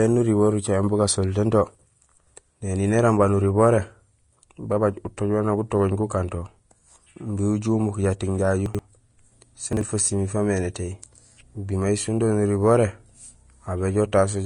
éni uriboor nucaméén bu gasontéén to, éni néramba nuriboré, babaaj utooj waan nak gutogooñ gukanto imbi uju umuk jating jaju, siin fusiim faamé nétéy. Imbi may sindo nuriboré, aw béjoow utaso